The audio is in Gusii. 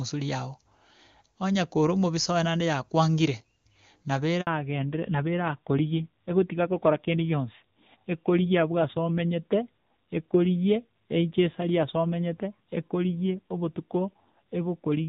riago, onye kore omobisa oye naende yakwangire, nabo eragenderere nabo erakorigie egotiga gokora kende gionsi ekorigi abwo ase omonyete, ekorigie eiche esari ase omonyete ekorigie obotuko egokorigia